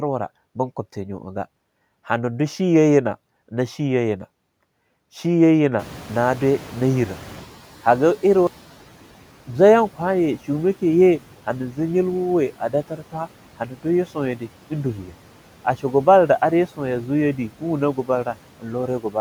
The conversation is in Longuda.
zikerwara ben kubti nyu'a ga, hanah du shiya yinah na shiyah yinah, shiyah yinah na dwe na shi yahyinah na dwe na yerah. Haga eriwa... zwayan kwaye shumake ye hana ze nyilwa we a datar thwah hanah du yusunye de ein duriya, a shu gubaldah ar yusunya a zo yah de ein wunnah gubalda in lure gabahlah.